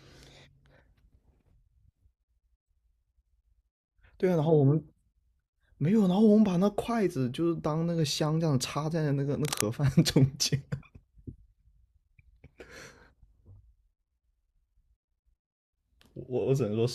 对啊，然后我们没有，然后我们把那筷子就是当那个香这样插在那个那盒饭中间。我我只能说